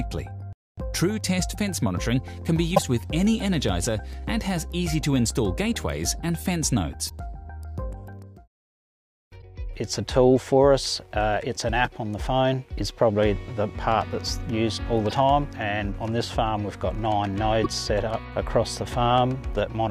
correctly. Tru-Test Fence Monitoring can be used with any energizer and has easy to install gateways and fence nodes. It's a tool for us, uh, it's an app on the phone, it's probably the part that's used all the time and on this farm we've got nine nodes set up across the farm that